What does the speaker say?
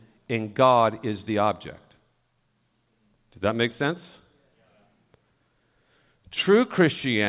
and God is the object. Does that make sense? True Christianity,